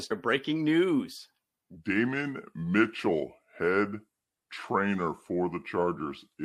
Breaking news Damon Mitchell, head trainer for the Chargers,